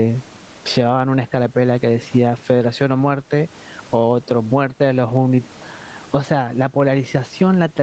que llevaban una escarapela que decía Federación o muerte, o otro muerte a los unitarios. O sea, la polarización la